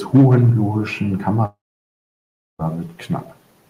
hohenlohischen Kammerrates David Knapp.